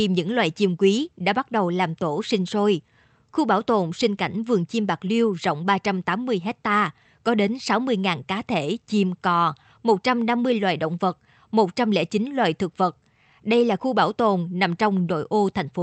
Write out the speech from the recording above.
những loài chim quý đã bắt đầu làm tổ sinh sôi. Khu bảo tồn sinh cảnh vườn chim Bạc Liêu rộng 380 hecta, có đến 60.000 cá thể chim cò, 150 loài động vật, 109 loài thực vật. Đây là khu bảo tồn nằm trong nội ô thành